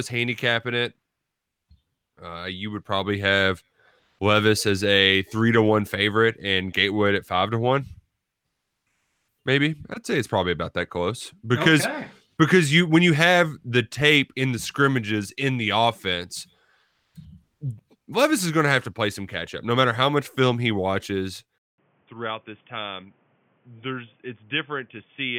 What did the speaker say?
handicapping it, uh, you would probably have Levis is a three to one favorite and Gatewood at five to one. Maybe I'd say it's probably about that close because okay. because you when you have the tape in the scrimmages in the offense, Levis is going to have to play some catch up. No matter how much film he watches throughout this time, there's it's different to see